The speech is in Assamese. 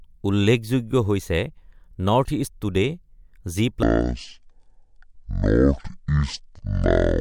উল্লেখযোগ্য হৈছে North East Today, Zee Plus, North East নাও,